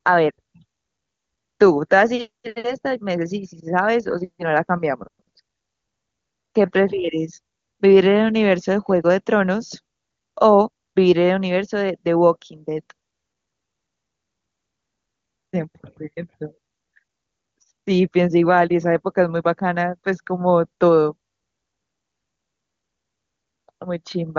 A ver, tú, te vas a decir esta y me dices si si sabes o si no la cambiamos. ¿Qué prefieres? ¿Vivir en el universo de Juego de Tronos o vivir en el universo de The Walking Dead? 100%. Sí, pienso igual, y esa época es muy bacana, pues como todo, muy chimba.